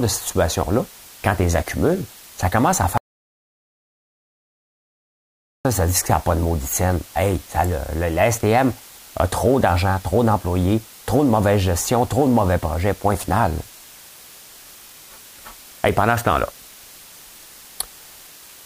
de situation-là, quand tu les accumules, ça commence à faire ça, ça dit que ça n'a pas de mauditienne. Hey, ça, la STM a trop d'argent, trop d'employés, trop de mauvaise gestion, trop de mauvais projets, point final. Hey, pendant ce temps-là,